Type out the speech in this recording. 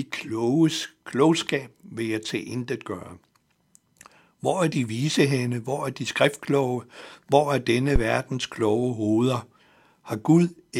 kloges klogskab vil jeg til intet gøre. Hvor er de vise henne? Hvor er de skriftkloge? Hvor er denne verdens kloge hoveder? Har Gud